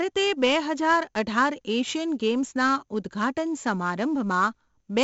ભારતે બે હજાર અઢાર એશિયન ગેમ્સના ઉદ્ઘાટન સમારંભમાં બે